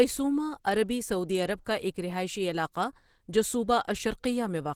Qaisumah عربی سعودی عرب کا ایک رہائشی علاقہ جو صوبہ الشرقیہ میں واقع